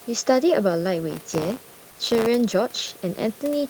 We studied about Lai Weijie Cherian George and Anthony